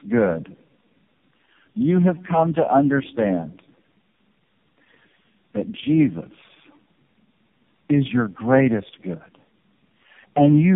good, you have come to understand that Jesus is your greatest good. And you've